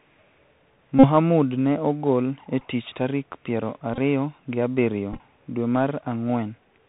Mohamud ne ogol e tich tarik piero ariyo gi abiriyo dwe mar Ang'wen.